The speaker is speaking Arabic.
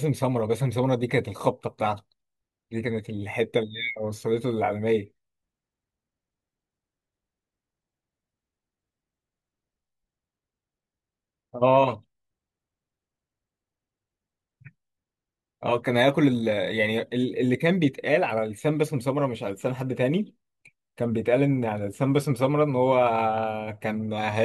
باسم سمره باسم سمره دي كانت الخبطه بتاعته دي كانت الحته اللي هي وصلته للعالميه اه اه كان هياكل ال... يعني ال- اللي كان بيتقال على لسان باسم سمره مش على لسان حد تاني كان بيتقال ان على لسان باسم سمرة ان هو كان هياكل